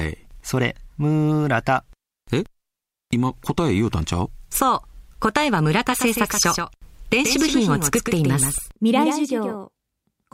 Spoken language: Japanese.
いそれ村田え今答え言うたんちゃうそう答えは村田製作所電子部品を作っています未来授業